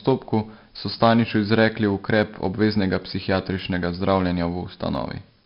postopku so Staniču izrekli ukrep obveznega psihiatričnega zdravljenja v ustanovi.